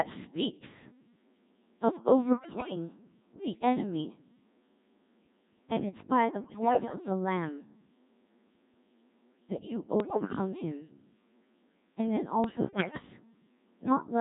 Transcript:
speaks of overcoming the enemy, and it's by the blood of the Lamb that you overcome him. And then also this not